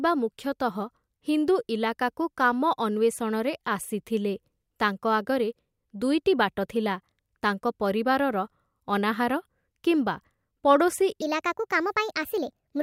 ମୁଖ୍ୟତଃ ହିନ୍ଦୁ ଇଲାକାକୁ କାମ ଅନ୍ୱେଷଣରେ ଆସିଥିଲେ, ତାଙ୍କ ଆଗରେ ଦୁଇଟି ବାଟ ଥିଲା, ତାଙ୍କ ପରିବାରର ଅନାହାର କିମ୍ବା ପଡ଼ୋଶୀ ଇଲାକାକୁ କାମ ପାଇଁ ଆସିଲେ